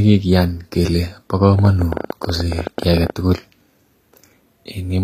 kikiyan kole bo komonut kosir kii agetugul en